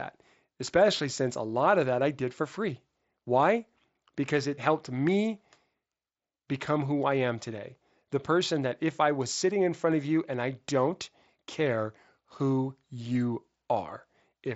that, especially since a lot of that I did for free. Why? Because it helped me become who I am today. The person that if I was sitting in front of you and I don't care who you are, if